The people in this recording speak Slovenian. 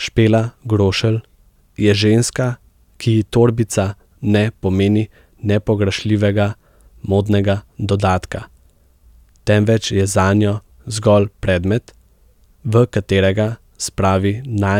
Špela Grošelj je ženska, ki ji torbica ne pomeni nepogrešljivega modnega dodatka, temveč je zanjo zgolj predmet, v katerega spravi